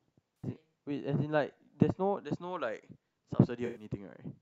in wait as in like there's no there's no like subsidy anything right